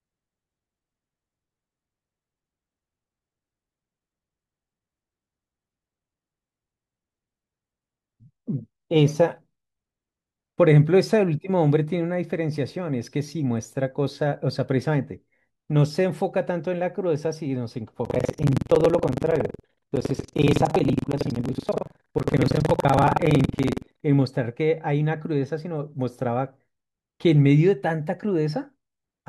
Esa, Por ejemplo, este del último hombre tiene una diferenciación, es que sí muestra cosa, o sea, precisamente, no se enfoca tanto en la crudeza, sino se enfoca es en todo lo contrario. Entonces, esa película sí me gustó, porque no se enfocaba en que en mostrar que hay una crudeza, sino mostraba que en medio de tanta crudeza